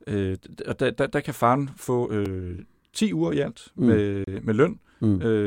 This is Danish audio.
øh, og der, der, der kan faren få øh, 10 uger i alt mm. med, mm. med løn. Mm. Øh,